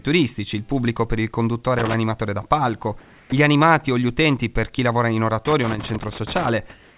turistici, il pubblico per il conduttore o l'animatore da palco, gli animati o gli utenti per chi lavora in oratorio o nel centro sociale,